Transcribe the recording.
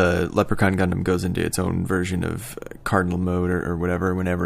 the Leprechaun Gundam goes into its own version of Cardinal mode or, or whatever, whenever